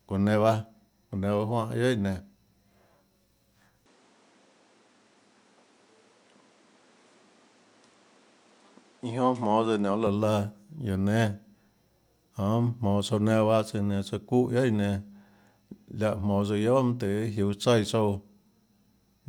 tsaíã tsouã